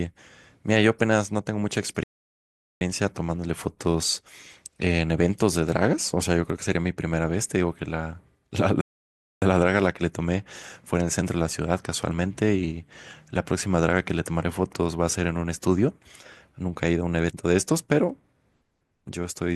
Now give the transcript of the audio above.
mira, yo apenas no tengo mucha experiencia tomándole fotos en eventos de dragas. O sea, yo creo que sería mi primera vez. Te digo que la, la, la draga a la que le tomé fue en el centro de la ciudad casualmente y la próxima draga que le tomaré fotos va a ser en un estudio. Nunca he ido a un evento de estos, pero yo estoy